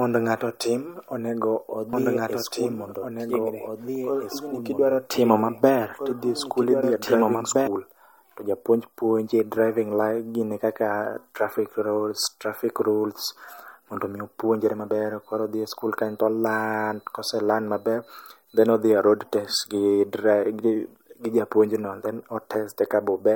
mondo ngato otim onego odhi e skul mondo otiegre, koro tijni kidwa timo maber tidhiye e skul, idhiye driving school to japuonj puonji driving kaka traffic rules, traffic rules mondo mi opuonjre maber koro odhi e skul kae o learn, kose learn maber then odhie road test gi japuonj no then o teste kabe ober,